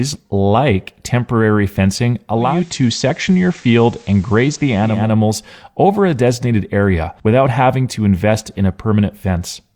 like temporary fencing allow you to section your field and graze the animals over a designated area without having to invest in a permanent fence